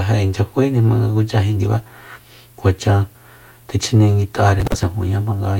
nga ja inchya fa'eni jmanga kucha jindiba kuacha chjeneguit'are nga ngatasenjuña jmanga